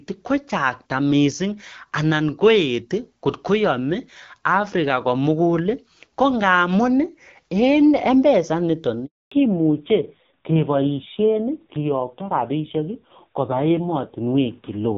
(mpesa) kumuchi kiyokto rabishek kobaa emet